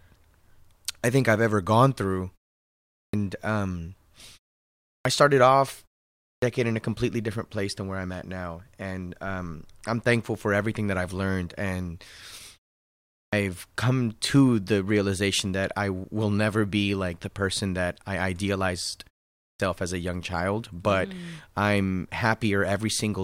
I think I've ever gone through. And um, I started off decade in a completely different place than where I'm at now, and um, I'm thankful for everything that I've learned. And have come to the realization that I will never be like the person that I idealized myself as a young child, but mm. I'm happier every single